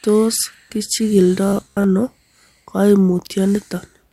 Tos kichikildo ono koimutioniton?